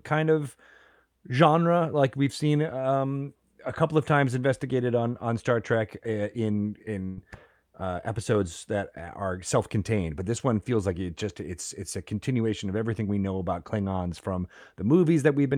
kind of genre like we've seen um, a couple of times investigated on on Star Trek uh, in in uh, episodes that are self-contained, but this one feels like it just it's it's a continuation of everything we know about Klingons from the movies that we've been